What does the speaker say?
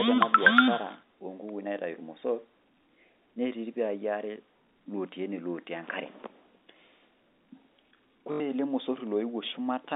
ena biashara, o nkukui naitayu ilmosor netii ilpirai aare lotii ene lotii enkare. Kore ele mosori loewuo shumata